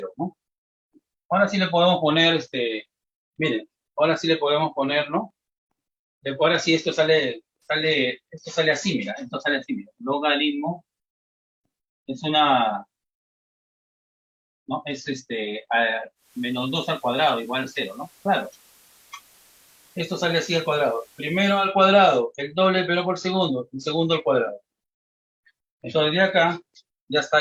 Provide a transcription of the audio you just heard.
¿no? Ahora sí le podemos poner, este, miren, ahora sí le podemos poner, ¿no? Ahora sí esto sale, sale, esto sale así, mira, esto sale así, mira. Logaritmo es una, ¿no? Es este, menos 2 al cuadrado igual a 0, ¿no? Claro. Esto sale así al cuadrado. Primero al cuadrado, el doble pero por segundo, el segundo al cuadrado. Entonces de acá, ya está,